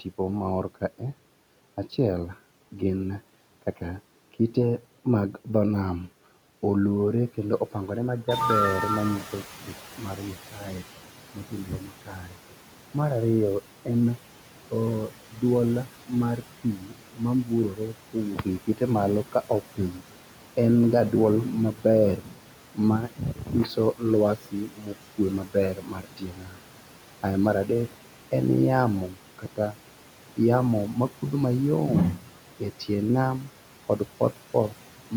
tipo moor kae, achiel gin kaka kite mag dho nam oluore kendo opangore majaber manyiso tich mar Nyasaye motimre makare. Mar ariyo en duol mar pii mamburore e wii kite malo kao piny. Enga duol maber manyiso luasi mar kue maber mar tie nam. Mar adek en yamo kata yamo makudho mayom e tie nam kod poth poth